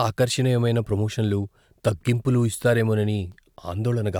ఆకర్షణీయమైన ప్రమోషన్లు, తగ్గింపులు ఇస్తారేమోనని ఆందోళనగా